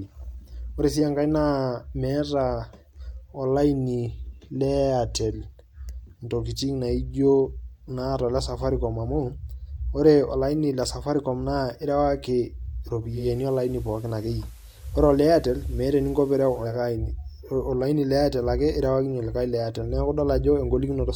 Ore sii enkae naa meeta olaini le Airtel ntokitin naijo naata ole safaricom amu ore olaini le safariocm naa irewaki iropiani olaini pokin ake yie ore ole Airtel naa meeta eninko piireu olikai aini, olainil le Airtel ake irewakinye olikai le Airtel. Neeku idol ajo eng'olikinoto